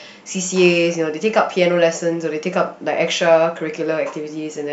C_C_As you know they take up piano lessons or they take up like extra curricular activities and then